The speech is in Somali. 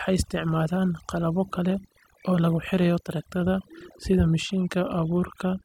waxay isticmaalaan qalabyo kale oo lagu xiro taraktarka sida mashiinnada abuurka